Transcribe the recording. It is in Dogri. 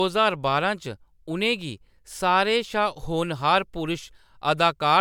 ज्हार बारां च उनें गी सारें शा होनहार पुरश अदाकार